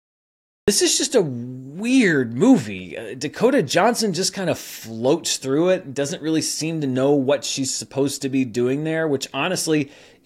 this is just a weird movie. Uh, Dakota Johnson just kind of floats through it, doesn't really seem to know what she's supposed to be doing there, which honestly,